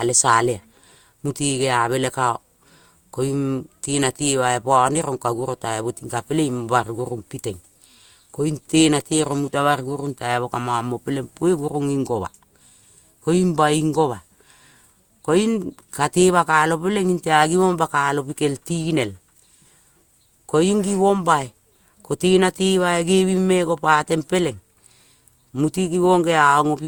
salesalea mute geabe le kao. Koing tenate boipo leong ka guro tai moti ka going bari gunig piteng taimo ka momo pve guruging goma koing boing goma koing boing goma koing kate bakalo pikel tinel koing gibong boi. Ko tenate boi gebing me goma leng peleng muti gibong geong